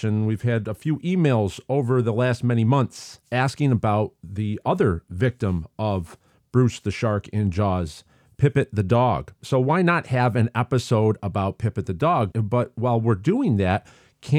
we've had a few emails over the last many months asking about the other victim of Bruce the Shark in Jaws. Pipit the dog. So, why not have an episode about Pipit the dog? But while we're doing that,